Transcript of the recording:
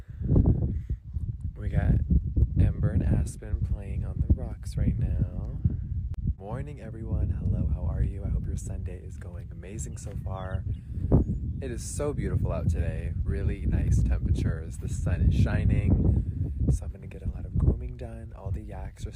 got Ember and Aspen playing on the rocks right now. Morning, everyone. Hello, how are you? I hope your Sunday is going amazing so far. It is so beautiful out today. Really nice temperatures. The sun is shining. So I'm going to get a lot of grooming done. All the yaks are